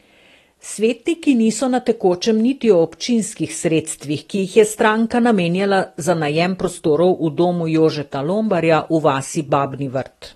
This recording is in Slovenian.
Svetniki niso na tekočem niti o občinskih sredstvih, ki jih je stranka namenjala za najem prostorov na domu Jožeta Lombarja v vasi Babni Vrt.